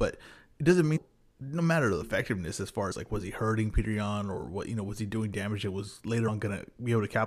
but it doesn't mean No matter the effectiveness, as far as like was he hurting Peter Yan or what you know was he doing damage that was later on gonna be able to